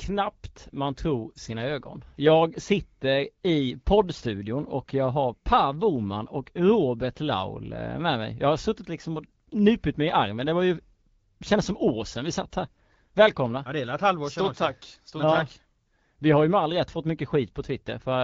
knappt man tror sina ögon. Jag sitter i poddstudion och jag har Per Boman och Robert Laul eh, med mig. Jag har suttit liksom och nypit mig i armen. Det var ju, kändes som år sedan vi satt här. Välkomna! Ja det är ett halvår sedan Stort också. tack! Stort ja. tack! Vi har ju med all rätt fått mycket skit på Twitter för